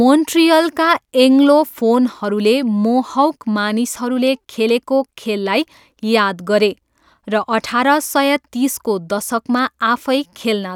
मोन्ट्रियलका एङ्ग्लोफोनहरूले मोहौक मानिसहरूले खेलेको खेललाई याद गरे र अठार सय तिसको दशकमा आफै खेल्न